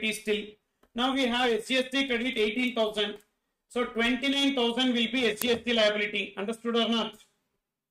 still now we have SGST credit 18,000 so 29,000 will be SGST liability understood or not